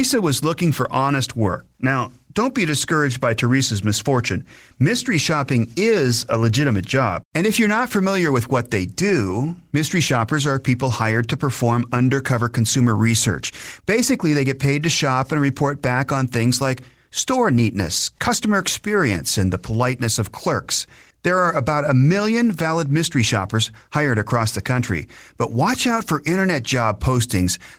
was looking for honest work. Now, don't be discouraged by Teresa's misfortune. Mystery shopping is a legitimate job. And if you're not familiar with what they do, mystery shoppers are people hired to perform undercover consumer research. Basically, they get paid to shop and report back on things like store neatness, customer experience, and the politeness of clerks. There are about a million valid mystery shoppers hired across the country, but watch out for internet job postings